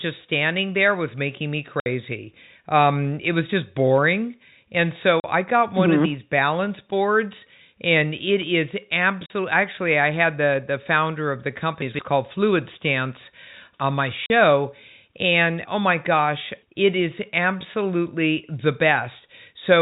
just standing there was making me crazy. Um, it was just boring. And so I got one mm-hmm. of these balance boards and it is absolutely actually I had the the founder of the company it's called Fluid Stance on my show and oh my gosh, it is absolutely the best. So,